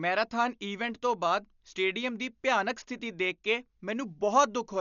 marathon event ਤੋਂ ਬਾਅਦ stadium ਦੀ ਭਿਆਨਕ ਸਥਿਤੀ ਦੇਖ ਕੇ ਮੈਨੂੰ ਬਹੁਤ ਦੁੱਖ